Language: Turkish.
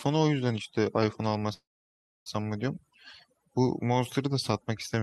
o yüzden işte iPhone almasam mı diyorum. Bu Monster'ı da satmak istemiyorum.